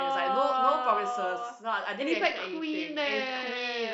was like no no promises so I I didn't really expect anything and is Queen